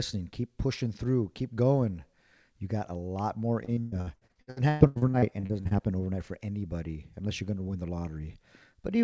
listening, keep pushing through, keep going. You got a lot more in you. It doesn't happen overnight, and it doesn't happen overnight for anybody unless you're going to win the lottery. But even